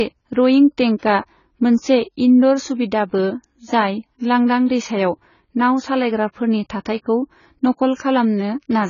रइंग टेंकआ मोनसे इनड'र सुबिदाबो जाय लांदां दैसायाव नाव सालायग्राफोरनि थाथाइखौ नकल खालामनो